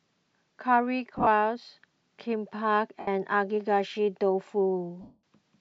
Currywurst Kimbap and Agedashi Dofu